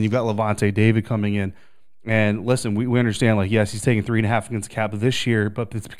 you've got Lavonte David coming in. And listen, we, we understand like yes, he's taking three and a half against the cap this year, but it's